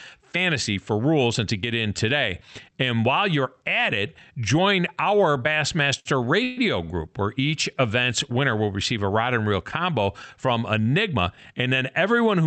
fantasy for rules and to get in today. And while you're at it, join our Bassmaster radio group where each event's winner will receive a rod and reel combo from Enigma. And then everyone who